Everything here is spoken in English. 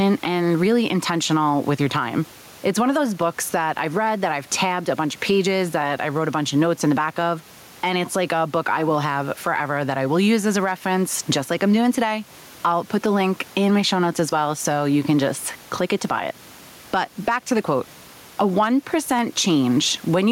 and really intentional with your time. It's one of those books that I've read, that I've tabbed a bunch of pages, that I wrote a bunch of notes in the back of. And it's like a book I will have forever that I will use as a reference, just like I'm doing today. I'll put the link in my show notes as well so you can just click it to buy it. But back to the quote a 1% change, when